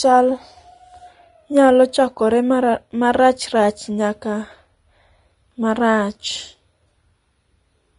chal nyalo chakore marachrach nyaka marach